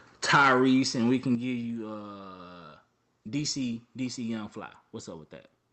Tyrese and we can give you uh DC DC Young Fly. What's up with That,